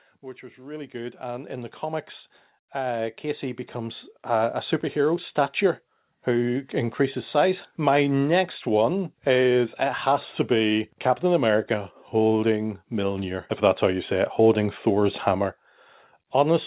which was really good. And in the comics, uh, Casey becomes a superhero stature who increases size. My next one is it has to be Captain America holding Milner, if that's how you say it, holding Thor's hammer. Honestly,